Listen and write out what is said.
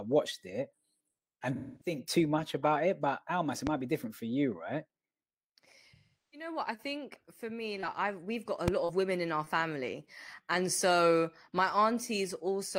watched it and think too much about it. But Almas, it might be different for you, right? know what? I think for me, like I have we've got a lot of women in our family. And so my aunties also